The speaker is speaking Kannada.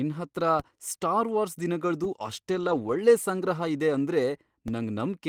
ನಿನ್ ಹತ್ರ ಸ್ಟಾರ್ ವಾರ್ಸ್ ದಿನಗಳ್ದು ಅಷ್ಟೆಲ್ಲ ಒಳ್ಳೆ ಸಂಗ್ರಹ ಇದೆ ಅಂದ್ರೆ ನಂಗ್ ನಂಬ್ಕೆನೇ